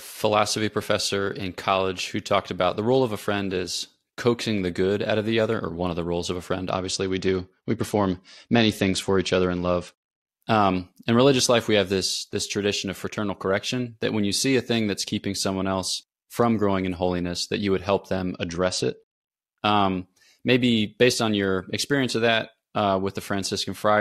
philosophy professor in college who talked about the role of a friend is coaxing the good out of the other, or one of the roles of a friend. Obviously, we do. We perform many things for each other in love. Um, in religious life, we have this this tradition of fraternal correction that when you see a thing that's keeping someone else from growing in holiness, that you would help them address it. Um, maybe based on your experience of that uh, with the Franciscan